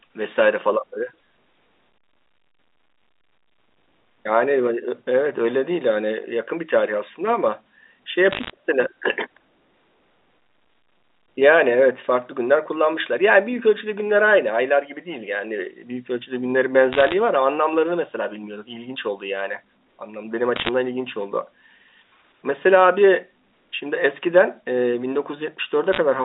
vesaire falan Yani e, e, evet öyle değil yani yakın bir tarih aslında ama şey yapayım mesela yani evet farklı günler kullanmışlar. Yani büyük ölçüde günler aynı aylar gibi değil yani büyük ölçüde günlerin benzerliği var ama anlamlarını mesela bilmiyorduk ilginç oldu yani anlam benim açımdan ilginç oldu. Mesela abi şimdi eskiden e, 1974'e kadar